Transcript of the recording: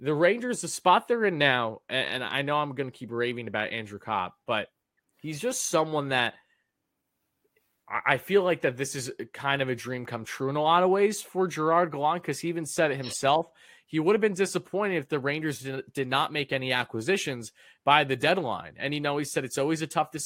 the Rangers, the spot they're in now, and, I know I'm going to keep raving about Andrew Copp, but he's just someone that I feel like that this is uh, kind of a dream come true in a lot of ways for Gerard Gallant because he even said it himself he would have been disappointed if the Rangers did not make any acquisitions by the deadline. And, you know, he said it's always a tough